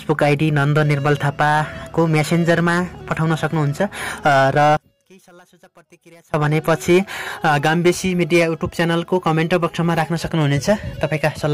Facebook ID नन्द निर्मल थापाको मेसेन्जरमा पठाउन सक्नुहुन्छ र केही सल्लाह सुझाव प्रतिक्रिया छ भनेपछि गाम्बेसी मिडिया युट्युब च्यानलको कमेन्ट बक्समा राख्न सक्नुहुनेछ तपाईँका सल्लाह